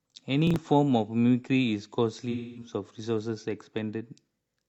any form of mimicry is costly in terms of resources expended